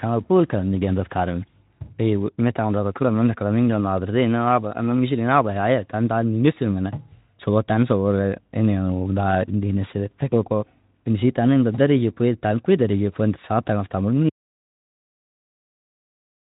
taŋu ai kôoli karanirii jii inda taarimmi. Hêi mi taŋa daguruu kira mire inda karaniiñoo naadirdi. Ini abba unnu mîšil abba ye aya ye tani daa nîinesiriŋa ginna sobou tan sobou ru ini guru daa dîinesire. Te kee koo bin ni sîgi tani inda derii jii kui ru tan kui derii jii koo inda saga ru taŋu ru nûŋumi.